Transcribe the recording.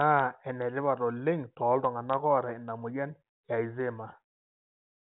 na enetipat oleng toltunganaa ota ina moyian e Alzheimers,